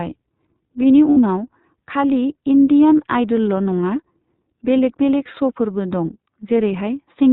बेनि उनाव खालि इण्डियान आइदोलल' नङा बेलेक बेलेक श'फोरबो दङ, जेरैहाय